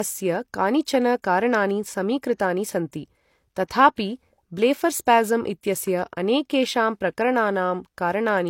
अस्य कानिचन कारणानि समीकृतानि सन्ति, तथापि ब्लेफ़रस्पाज़म् इत्यस्य अनेकेषां प्रकरणानां कारणानि